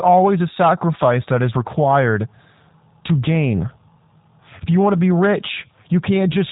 always a sacrifice that is required to gain. If you want to be rich, you can't just